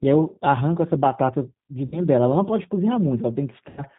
E aí eu arranco essa batata de dentro dela. Ela não pode cozinhar muito, ela tem que ficar